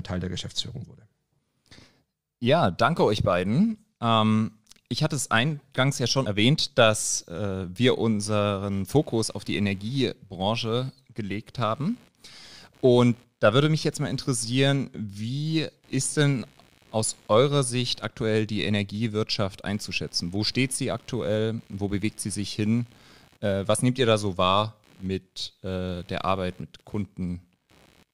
Teil der Geschäftsführung wurde. Ja, danke euch beiden. Ähm, ich hatte es eingangs ja schon erwähnt, dass äh, wir unseren Fokus auf die Energiebranche gelegt haben. Und da würde mich jetzt mal interessieren, wie ist denn aus eurer Sicht aktuell die Energiewirtschaft einzuschätzen? Wo steht sie aktuell? Wo bewegt sie sich hin? Äh, was nehmt ihr da so wahr mit äh, der Arbeit mit Kunden